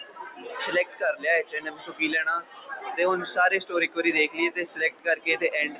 select ਕਰ ਲਿਆ M H&M ਤੋਂ ਕੀ ਲੈਣਾ ਤੇ ਹੁਣ ਸਾਰੇ ਸਟੋਰ ਇੱਕ ਵਾਰੀ ਦੇਖ ਲਈਏ ਤੇ ਸਿਲੈਕਟ ਕਰਕੇ ਤੇ ਐਂਡ